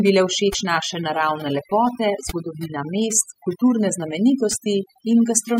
bile všeč naše naravne lepote, zgodovina mest, kulturne znamenitosti in